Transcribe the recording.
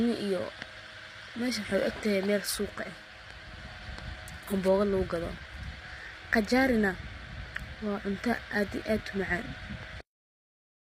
iyo mee sha muxoo eegtaa meel suuqa ah. Ambooga lagu gadho. Qajaari na waa cunto aad iyo aad ee uu macaan .